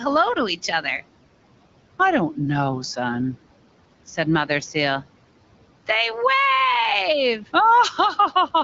hello to each other? I don't know, son, said Mother Seal. They wave!